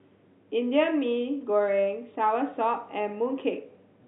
Indian Mee Goreng Soursop and Mooncake